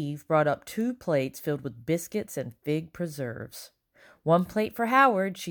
Eve brought up two plates filled with biscuits and fig preserves. One plate for Howard, she